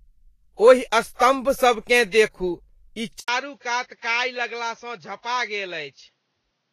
ओहि स्तम्भसभकेँ देखू। ई चारु कात काई लगलासँ झँपा गेल अछि।